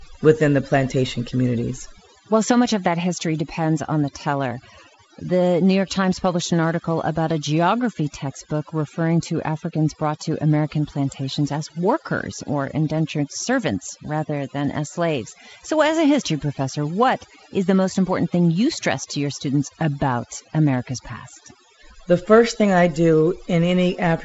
within the plantation communities. Well, so much of that history depends on the teller. The New York Times published an article about a geography textbook referring to Africans brought to American plantations as workers or indentured servants rather than as slaves. So, as a history professor, what is the most important thing you stress to your students about America's past? The first thing I do in any African